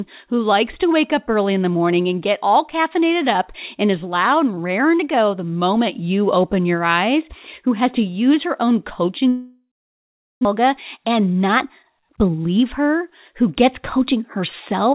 who likes to wake up early in the morning and get all caffeinated up and is loud and raring to go the moment you open your eyes, who has to use her own coaching Helga and not believe her, who gets coaching herself